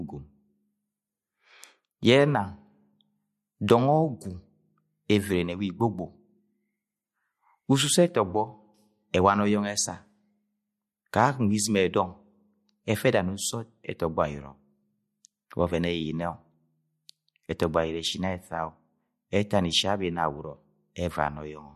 ugom, yena dọng ogwu evere ni ẹwa Igbogbo, ususo ẹtọgbọ ẹwani ọyọngo esa kakong wa Izim ẹdọng ẹfẹ ẹda na ususo ẹtọgbọ ayọrọ wa oven eyiyine-o ẹtọgbọ ayọrọ eshina esa. o! Ẹtan Ishi abẹ Inabọrọ evira ni õyọngọ,